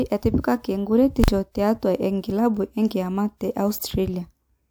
etipika enkuretisho tiatua enkilabu enkiyama te Australia.